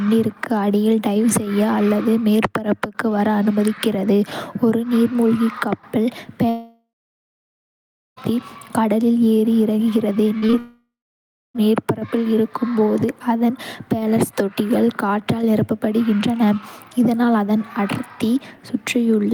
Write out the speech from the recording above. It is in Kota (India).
தண்ணீருக்கு அடியில் டைவ் செய்ய அல்லது மேற்பரப்புக்கு வர அனுமதிக்கிறது. ஒரு நீர்மூழ்கிக் கப்பல் கடலில் ஏறி இறங்குகிறது. மேற்பரப்பில் இருக்கும்போது, ​​​​அதன் பேலஸ்ட் தொட்டிகள் காற்றால் நிரப்பப்படுகின்றன, இதனால் அதன் அடர்த்தி சுற்றியுள்ள